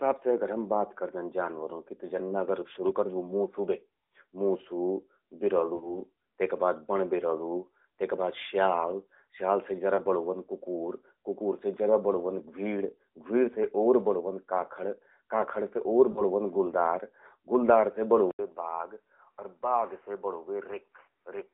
से अगर हम बात करदन जानवरों कि त अगर मैं शुरू करदू मूसू बे। मूसू, बिरल़ू, तेका बाद बण बिरल़ू, तेका बाद स्याल, स्याल से जरा बड़ु व्हन्द कुकूर, कुकूर से जरा बड़ू ह्वंद घ्वीड़, घ्वीड़ से और बड़ू ह्वंद काखड़, काखड़ से ओर बड़ू ह्वन्द गुलदार, गुलदार से बड़ु ह्वे बाघ अर बाघ से बड़ू ह्वे रिक्क। रिक्क